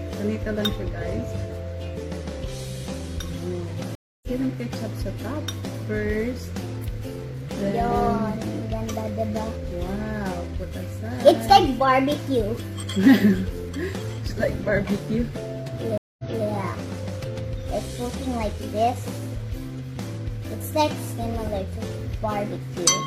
Ganito lang siya guys. Lagyan ng ketchup sa top first. Then, Yun. Ganda, diba? Wow. Put aside. It's like barbecue. it's like barbecue. Yeah. It's looking like this. It's like similar to barbecue.